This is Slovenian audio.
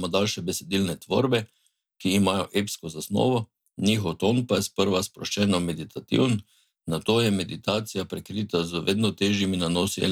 daljše besedilne tvorbe, ki imajo epsko zasnovo, njihov ton pa je sprva sproščeno meditativen, nato je meditacija prekrita z vedno težjimi nanosi